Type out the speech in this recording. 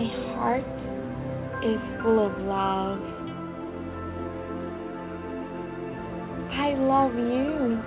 heart is full of love. I love you.